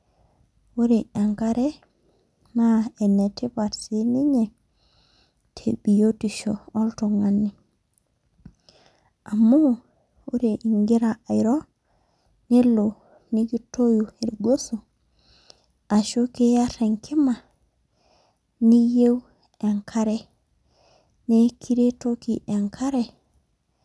Ore enkare naa enetipat sii ninye te biotisho oltung'ani amu ore igira airo nelo netoi irgoso ashu kiyar enkima niyeu enkare. Naa ikiretoki enkare